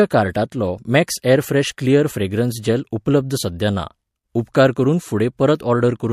कार्टांतलो max airfresh clear fragrance gel उपलब्ध सध्या ना, उपकार करून फुडें परत ऑर्डर करून